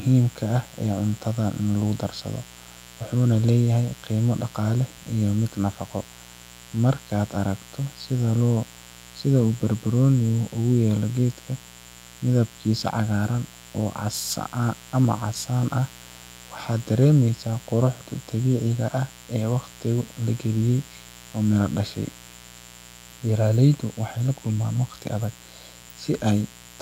muhiimka u ah cuntadeena, wuxuuna leeyahay qiimo dhaqaale iyo mid nafaqo. Markaad aragto sida uu basbaasku ugu yaal geedka, midabkiisa cagaaran ama casaan ah, waxaad dareemaysaa quruxda dabiiciga ah iyo in wakhtigii la geliyay uu midho dhalay. Beeraleydu waxay la kulmaan waqti adag si ay